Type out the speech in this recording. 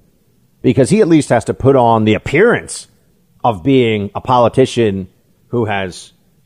Because he at least has to put on the appearance of being a politician who has